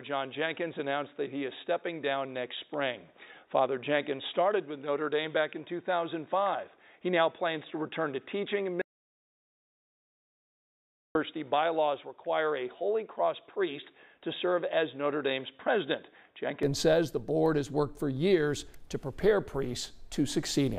John Jenkins, announced that he is stepping down next spring. Father Jenkins started with Notre Dame back in 2005. He now plans to return to teaching and University bylaws require a Holy Cross priest to serve as Notre Dame's president. Jenkins says the board has worked for years to prepare priests to succeed